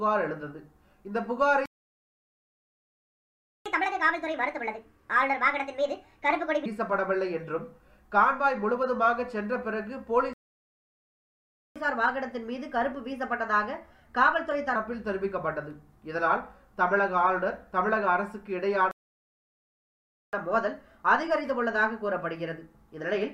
புகார் எழுந்தது இந்த புகாரை தமிழக காவல்துறை மறுத்துள்ளது ஆளுநர் வாகனத்தின் மீது கருப்பு கொடி வீசப்படவில்லை என்றும் கான்வாய் முழுவதுமாக சென்ற பிறகு போலீசார் வாகனத்தின் மீது கருப்பு வீசப்பட்டதாக காவல்துறை தரப்பில் தெரிவிக்கப்பட்டது இதனால் தமிழக ஆளுநர் தமிழக அரசுக்கு இடையான மோதல் அதிகரித்து உள்ளதாக கூறப்படுகிறது இந்நிலையில்